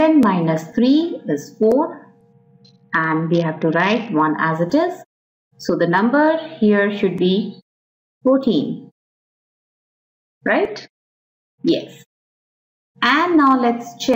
minus 3 is 4 and we have to write 1 as it is. So the number here should be 14. Right? Yes. And now let's